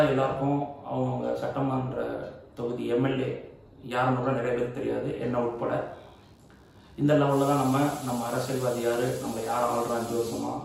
எல்லாருக்கும் அவங்கவுங்க சட்டமன்ற தொகுதி எம்எல்ஏ யாருன்னு நிறைய பேருக்கு தெரியாது என்ன உட்பட இந்த லெவலில் தான் நம்ம நம்ம அரசியல்வாதி யார் நம்ம யார் ஆளுறோம் ஜோசமா